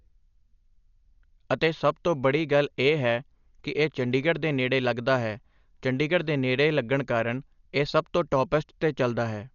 ਅਤੇ ਸਭ ਤੋਂ ਬੜੀ ਗੱਲ ਇਹ ਹੈ ਕਿ ਇਹ ਚੰਡੀਗੜ੍ਹ ਦੇ ਨੇੜੇ ਲੱਗਦਾ ਹੈ ਚੰਡੀਗੜ੍ਹ ਦੇ ਨੇੜੇ ਲੱਗਣ ਕਾਰਨ ਇਹ ਸਭ ਤੋਂ ਟੋਪਐਸਟ 'ਤੇ ਚੱਲਦਾ ਹੈ।